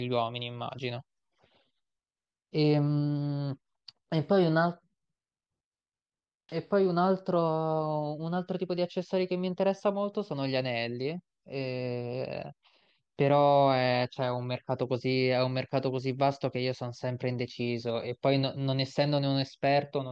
uomini, immagino. Ehm, E, poi un altro e poi un altro, un altro tipo di accessori che mi interessa molto sono gli anelli, eh, però è, cioè, un mercato così, è un mercato così vasto che io sono sempre indeciso e poi no- non essendone un esperto non